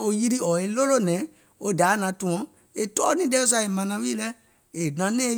wo yilì ɔ̀ɔ̀ e ɗolònɛ̀ŋ wo Dayà naŋ tùɔ̀ŋ, e tɔɔ̀ niŋ e ɗeweɛ̀ sua è mȧnȧŋ nìŋ nɛ, è hnàŋ nɛ̀ɛ̀ŋ